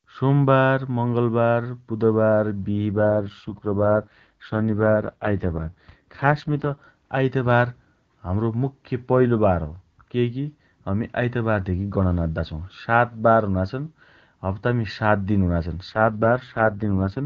सोमबार, मंगलबार, बुधबार, बिहीबार, शुक्रबार, शनिबार, आइतबार । खासमी त आइतबार हम्रो मुख्य पहिलो बार हो । केइकी हमी आइतबारधेगी गणना अद्दा छौँ । सात बार हुना छन् । हप्तामी सात दिन हुना छन् । सातबार सात दिन हुनाछन्